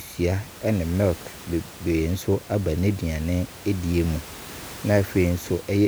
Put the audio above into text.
kosua ɛne 'milk' bebree aba n'aduane die mu. Afei nso, ɛyɛ